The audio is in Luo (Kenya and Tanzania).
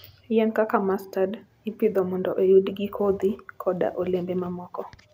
Yien kaka mustard ipidho mondo oyudgi kodhi koda olembe mamoko.